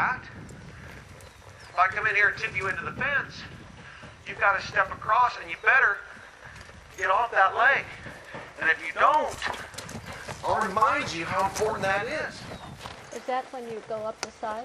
that. If I come in here and tip you into the fence, you've got to step across, and you better get off that leg. And if you don't, I'll remind you how important that is. Is that when you go up the side?